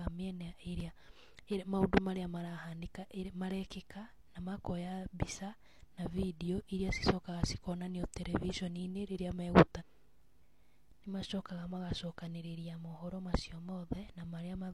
mĩena ĩrĩa ĩrĩa maũndũ marĩa marahanĩka ĩrĩ marekĩka na makoya mbica na bindiũ, iria cicokaga cikonanio terebiconi-inĩ rĩrĩa megũtangatha. Nĩ macokaga magacokanĩrĩria mohoro macio mothe, na marĩa